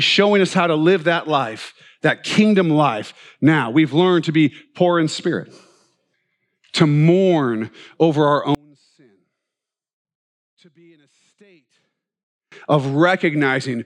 showing us how to live that life, that kingdom life now. We've learned to be poor in spirit, to mourn over our own sin, to be in a state of recognizing